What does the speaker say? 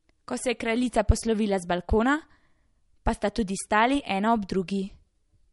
Ko se je kraljica poslovila z balkona, pa sta tudi stali ena ob drugi.